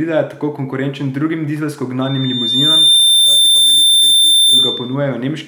hibrida je tako konkurenčen drugim dizelsko gnanim limuzinam, hkrati pa veliko večji, kot ga ponujajo nemški